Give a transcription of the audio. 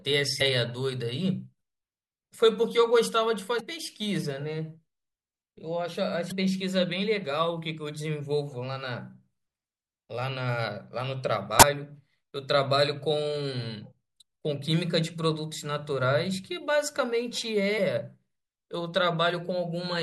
ter essa ideia doida aí, foi porque eu gostava de fazer pesquisa, né? Eu acho, acho pesquisa bem legal, o que que eu desenvolvo lá na, lá na, lá no trabalho. Eu trabalho com, com química de produtos naturais, que basicamente é, eu trabalho com algumas